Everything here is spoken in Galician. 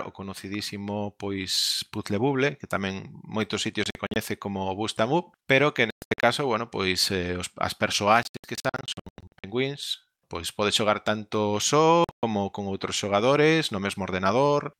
o conocidísimo pois Puzzle Bubble, que tamén moitos sitios se coñece como Bustamub, pero que neste caso, bueno, pois eh, os, as persoaxes que san son penguins, Pois pode xogar tanto só como con outros xogadores no mesmo ordenador,